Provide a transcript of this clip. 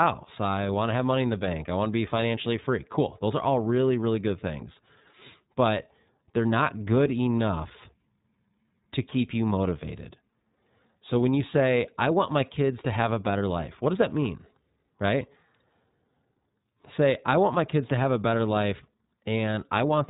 house. I want to have money in the bank. I want to be financially free. Cool. Those are all really, really good things. But they're not good enough to keep you motivated. So when you say, I want my kids to have a better life, what does that mean? Right? Say, I want my kids to have a better life and I want